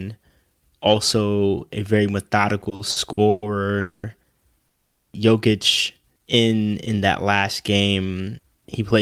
also a very methodical scorer. Jokic in in that last game, he played